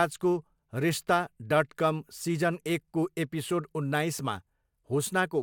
रिश्ता dot com season एकको episode उन्नाइसमा हुस्नाको